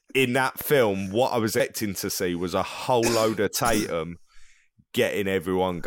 in that film, what I was expecting to see was a whole load of Tatum getting everyone